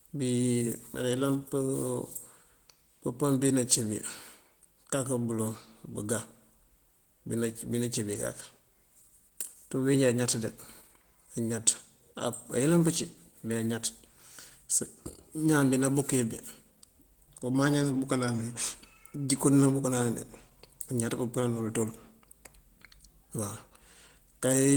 bí ayëlan pën bí nací bí pëkak bëloŋ bëgá bí nací bí kak, ţí uwínjí añaţ de añaţ, ayëlan pëcí me añaţ. Ñaan bí nabúkee bí umáaña wí nabúkandáan wí jíko dí nabúkandáani dí añaţ pëpëna nul ţul waw. Tayíi